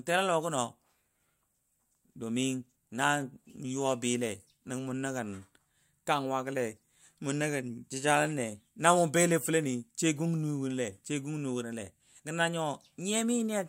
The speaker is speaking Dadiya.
tɛLalo; gəno domin namu nyuwa bɨɨ go; Lɛi nəngə mu; nəgən kanwa gə Lɛ, mu; nəgən jə ja Lənnɛ, na mu; bɛLɛ FəLɛnɨ sai gung nugənə Lɛ sai gung nu gə nəLɛ. Gə nanyo, nyiyamɨ nɨ a